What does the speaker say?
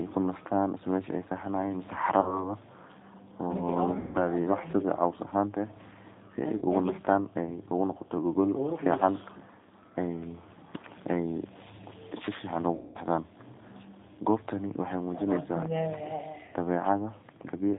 kunastan mase meshi ee sexanayin mase xaradoda lagu dadhiye si ee ogu nastan ee ogu noqoto gogol fican ee sifican ogu sexdan gobtani waxee mujineysa dabecada dabici